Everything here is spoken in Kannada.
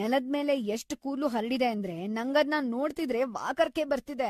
ನೆಲದ್ಮೇಲೆ ಎಷ್ಟ್ ಕೂದ್ಲು ಹರ್ಡಿದೆ ಅಂದ್ರೆ ನಂಗದ್ನ ನೋಡ್ತಿದ್ರೆ ವಾಕರ್ಕೆ ಬರ್ತಿದೆ.